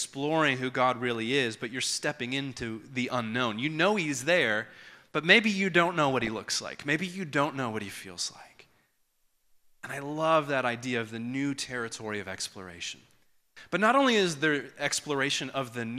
exploring who God really is, but you're stepping into the unknown. You know He's there, but maybe you don't know what He looks like. Maybe you don't know what He feels like. And I love that idea of the new territory of exploration. But not only is there exploration of the